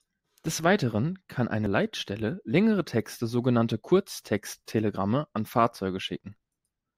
Des Weiteren kann eine Leitstelle längere Texte, sogenannte "Kurztext-Telegramme", an Fahrzeuge schicken.